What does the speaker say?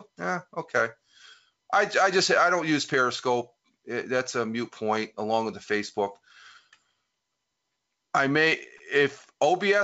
Yeah, okay. I, I just I don't use Periscope it, that's a mute point along with the Facebook. I may, if OBS